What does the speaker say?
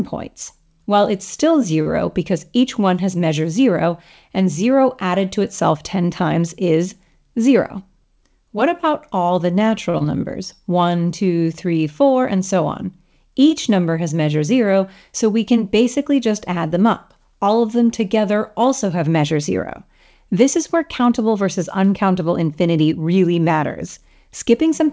points? Well, it's still zero because each one has measure zero, and zero added to itself 10 times is zero. What about all the natural numbers? 1, 2, 3, 4, and so on. Each number has measure 0, so we can basically just add them up. All of them together also have measure 0. This is where countable versus uncountable infinity really matters. Skipping some